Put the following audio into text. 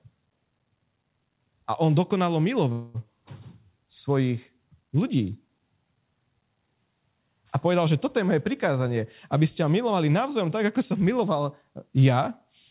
A on dokonalo miloval svojich ľudí. A povedal, že toto je moje prikázanie, aby ste ma milovali navzájom tak, ako som miloval ja.